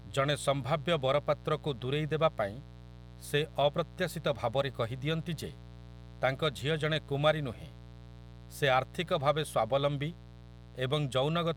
ଜଣେ ସମ୍ଭାବ୍ୟ ବରପାତ୍ରକୁ ଦୂରେଇ ଦେବା ପାଇଁ, ସେ ଅପ୍ରତ୍ୟାଶିତ ଭାବରେ କହିଦିଅନ୍ତି ଯେ ତାଙ୍କ ଝିଅ ଜଣେ କୁମାରୀ ନୁହେଁ, ସେ ଆର୍ଥିକ ଭାବେ ସ୍ୱାବଲମ୍ବୀ ଏବଂ ଯୌନଗତ